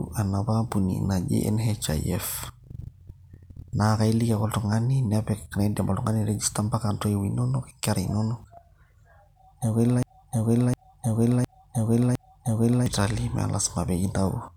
enapa ampuni naji NHIF. Na kailiki ake oltung'ani nepik, na idim oltung'ani airejista mpaka ntoiwuo inonok, inkera inonok. Neeku ailo sipitali. Me lasima peyie intau